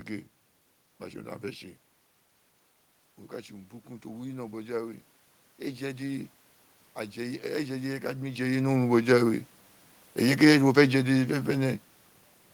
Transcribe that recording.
gege gba tse urun ti aghan fe tse gege a ka tse urun bru kun ti o wino bo ja we ee jedi ireje ka fe je eye ni orun boja we eyi ki eyi ti wo ma fe ji boja we